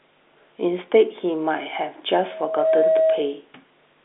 instead he might have just forgotten to pay